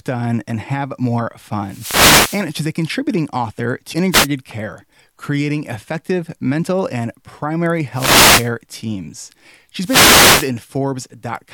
Done and Have More Fun. And she's a contributing author to Integrated Care, creating effective mental and primary health care teams. She's been quoted in Forbes.com